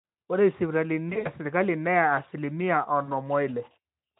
ore isipitalini esirkali neya asilimia onom oile